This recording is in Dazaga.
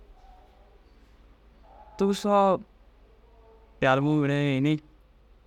Tuusoo yalimuu mire ini